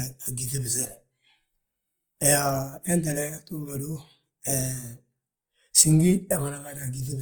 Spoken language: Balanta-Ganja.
a gyíŧi bisire. Hentele ftuugu ma dú, hee síngi he fana gadu a gjíŧi